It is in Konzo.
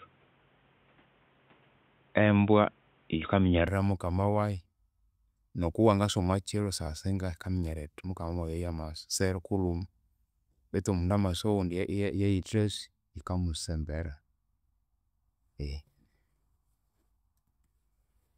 Embwa yikaminyerera mukama wayu nomuwangasa omwakyiro saha singahi yikaminyerera yithi mukama wayi yoyo amasa siyirikulhuma betu omundu amasa oghundi eya- eya- eyayithasi, yikamusembera.